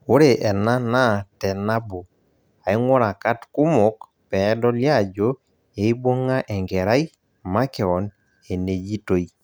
Ore ena naa tenabo, aing'urra kat kumok peedoli ajo eibung'a enkerai makeon enejitoi.